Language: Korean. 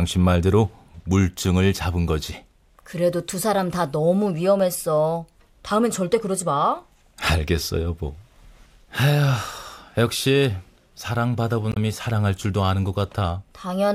당신 말대로 물증을 잡은 거지. 그래도 두 사람 다 너무 위험했어. 다음엔 절대 그러지 마. 알겠어요, 뭐. 에휴, 역시 사랑 받아본 사람이 사랑할 줄도 아는 것 같아.